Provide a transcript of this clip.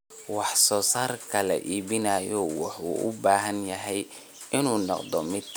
Wax soo saarka la iibinayo wuxuu u baahan yahay inuu noqdo mid